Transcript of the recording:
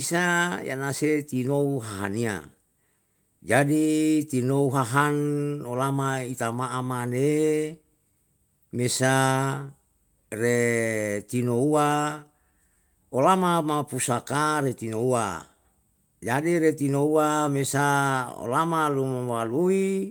riisa yanase tinou hahaniya. Jadi tonou hahan olama itama'a maneye mesa re tinouwa olama mau pusaka re tinouwa. Jadi retinouwa mesaka olama luma maalui,